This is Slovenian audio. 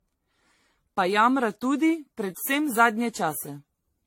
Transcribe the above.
Pa jamra tudi, predvsem zadnje čase!